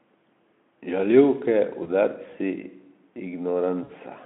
Žaljivke, udarci, ignoranca.